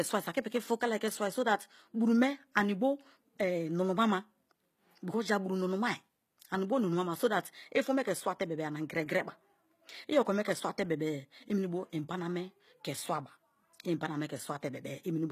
sawai saki i piki fun kalai ke swai so that buru me ani bo mimim ama because ja bu̠ru̠ numumai ani bo nunu ma so tha i fun me ke swate ani gre-gre ba i o̠ko̠me ke swat e bebe-e i meni bo inbana me ke swaba, i inbana me ke swate-be-e i meni bo